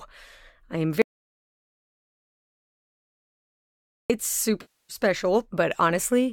I am very it's super special. But honestly,